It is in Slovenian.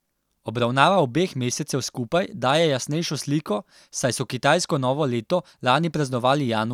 Obravnava obeh mesecev skupaj daje jasnejšo sliko, saj so kitajsko novo leto lani praznovali